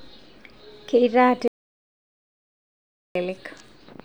Keitaa kelelek